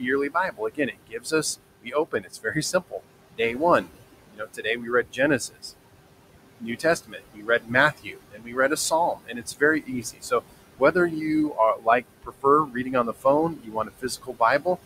yearly Bible. Again, it gives us, we open, it's very simple. Day one, you know, today we read Genesis. New Testament. We read Matthew, then we read a psalm, and it's very easy. So whether you are like prefer reading on the phone, you want a physical Bible,